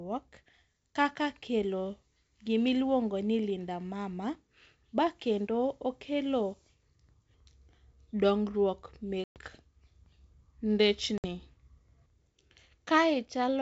kaka kelo gima iluongoni linda mama bakendo okelo dongruok mek ndechni. Kae